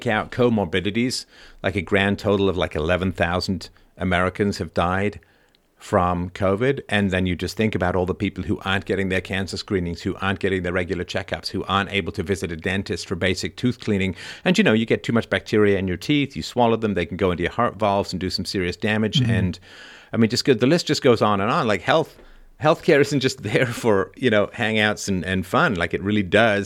out comorbidities, like a grand total of like 11,000 Americans have died from COVID, and then you just think about all the people who aren't getting their cancer screenings, who aren't getting their regular checkups, who aren't able to visit a dentist for basic tooth cleaning. And you know, you get too much bacteria in your teeth, you swallow them, they can go into your heart valves and do some serious damage. Mm-hmm. And I mean, just the list just goes on and on. Like health healthcare isn't just there for you know hangouts and, and fun like it really does